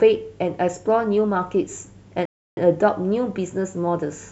and explore new markets and adopt new business models